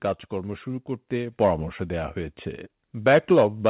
কাজকর্ম শুরু করতে পরামর্শ দেওয়া হয়েছে ব্যাকলগ বা